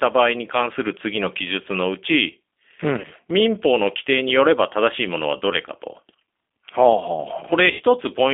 た場合に関する次の記述のうち、うん、民法の規定によれば正しいものはどれかと。はあはあ、これ一つポ